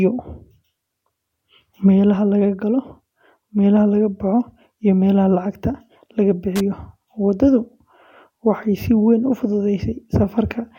ah: meelaha laga galo, meelaha laga baxo, iyo meelo lacagta laga bixiyo. Waddadu waxay si weyn u fududeysay safarka